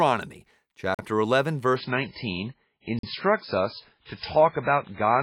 Deuteronomy chapter 11 verse 19 instructs us to talk about God's